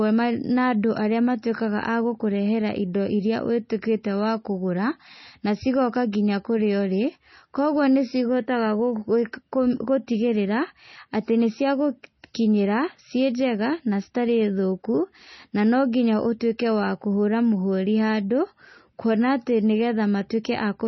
na andũ arĩa matuĩkaga agũkũrehera indo iria ũtuĩkĩte wa kũgũra, na cigoka nginya kũrĩa ũrĩ, koguo nĩcihotaga gũ kũ gũtigĩrĩra atĩ nĩciagũkinyĩra, ciĩ njega na citarĩ thũku, na nonginya ũtuĩke wa kũhũra mũhuri handũ, kuona atĩ nĩgetha matuĩke a